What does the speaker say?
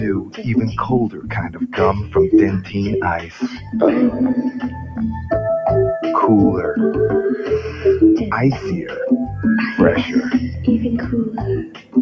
new, even colder kind of gum from Dentyne Ice. Cooler, icier, fresher. Even